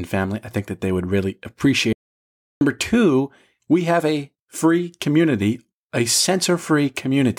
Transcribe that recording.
and family. I think that they would really appreciate Number two, we have a free community, a censor free community